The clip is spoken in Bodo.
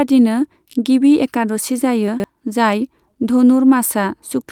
बेबादिनो गिबि एकादशि जायो, जाय धनुरमासा शुक्ल